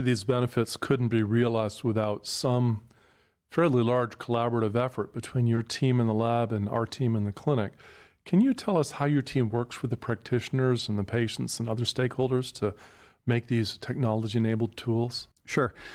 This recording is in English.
these benefits couldn't be realized without some fairly large collaborative effort between your team in the lab and our team in the clinic. Can you tell us how your team works with the practitioners and the patients and other stakeholders to make these technology enabled tools? Sure.